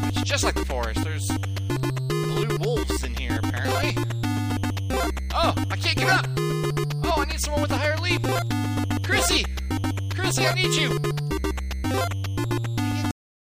someone with a higher leap! Chrissy! Chrissy, I need you!